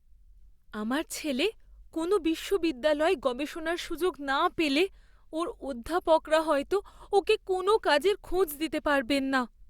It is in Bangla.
আমার ছেলে কোনও বিশ্ববিদ্যালয়ে গবেষণার সুযোগ না পেলে, ওর অধ্যাপকরা হয়তো ওকে কোনও কাজের খোঁজ দিতে পারবেন না।